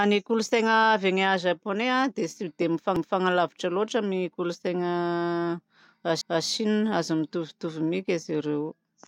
Ny kolontsaina avy any japoney dia tsy dia mifanalavitra loatra amin'ny kolontsaina Chine azony mitovitovy mi zareo.